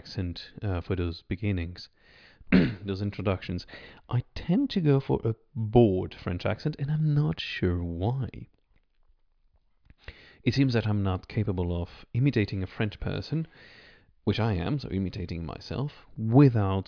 accent uh, for those beginnings, those introductions, I tend to go for a bored French accent, and I'm not sure why. It seems that I'm not capable of imitating a French person, which I am, so imitating myself, without